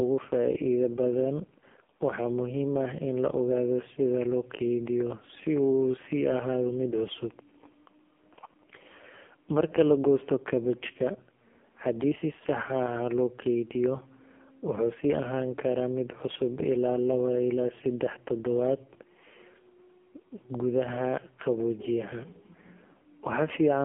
ogu faa'iida badan waxay muhiim ah in la ogaado sida loo keydiyo si u usi ahaado mid cusub, marka lagoosto kabejka hadii si sax ah loo keydiyo wuxuu si ahani karaa mid cusub ila laba ila sedex tadabad gudaha qaboojiyaha, waxa fican